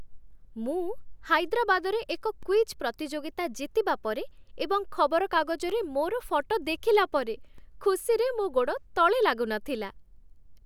ମୁଁ ହାଇଦ୍ରାବାଦରେ ଏକ କୁଇଜ୍ ପ୍ରତିଯୋଗିତା ଜିତିବା ପରେ ଏବଂ ଖବରକାଗଜରେ ମୋର ଫଟୋ ଦେଖିଲା ପରେ ଖୁସିରେ ମୋ ଗୋଡ଼ ତଳେ ଲାଗୁନଥିଲା।